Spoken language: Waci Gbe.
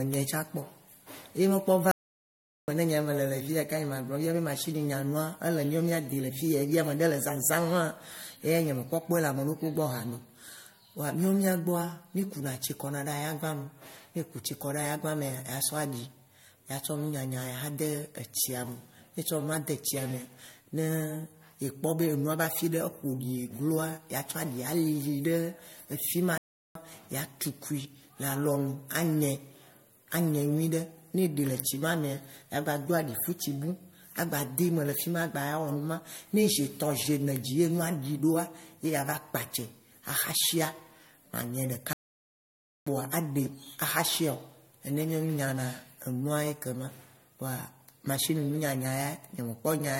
nyɛ tsa kpɔ, ye me kpɔ va me ne nyea mele le fiya ka, nye magblɔ be machine nyanua ele mìɔ mìa de le fiya fia meɖe le zãzaŋua, eya nye me kpɔ kpɔe le ameɖokpo gbɔ haɖe o. Kpoa mìɔ mìa gbɔa, mì kuna tsi kɔna ɖe ayawo gbã me, ne eku tsi kɔɖe ayawo gbã mea, yea tsɔ aɖi, ya tsɔ nunyanya axɔ de etsia me. Ne etsɔ nua de tsime ne ekpɔ be enua ba fiɖe eƒoɖi gloa, ya tsɔ aɖi alili ɖe fima ya tugui le alɔ nu anyaɛ, anyaɛ nyuiɖe. Ne eɖe le tsi ma mea, ya gba do aɖifutsi bu, agba de me le fima agba wɔ numa. Ne zi etɔ̃, zi ene dzie enua ɖi ɖoa, ye ava kpatchaɛ aha shia. Manyaɛ ɖeka kpoa aha shia o. Nene ye mìɔ mì nyana enua ye kema, kpoa machine be nunyanya ya, nye me kpɔ nya